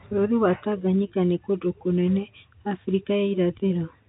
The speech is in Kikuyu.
Bũrũrinĩ Tanzania na kũndũ kũnene Abirika ya irathĩro